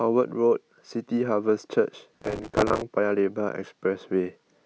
Howard Road City Harvest Church and Kallang Paya Lebar Expressway